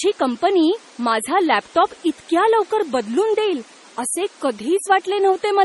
company माझा laptop इतक्या लवकर बदलून देईल असे कधीच वाटले नव्हते